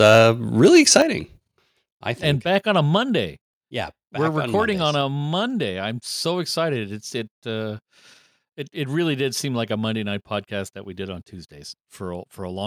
uh, really exciting, I think. And back on a Monday. Yeah. We're recording on, on, a Monday. I'm so excited. It's it uh, it it really did seem like a Monday night podcast that we did on Tuesdays for a, for a long